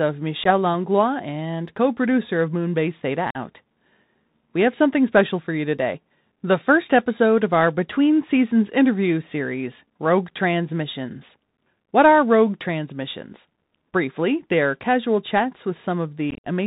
of Michel Langlois and co producer of Moonbase Theta Out. We have something special for you today the first episode of our Between Seasons interview series, Rogue Transmissions. What are Rogue Transmissions? Briefly, they're casual chats with some of the